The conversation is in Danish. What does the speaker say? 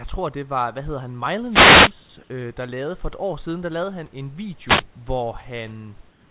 tror det var, hvad hedder han, Mylan Games, øh, der lavede for et år siden, der lavede han en video, hvor han,